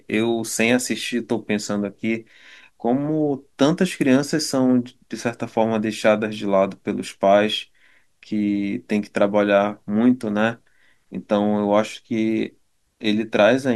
Eu sem assistir estou pensando aqui como tantas crianças são de de certa forma deixadas de lado pelos pais que têm que trabalhar muito, né? Então eu acho que ele traz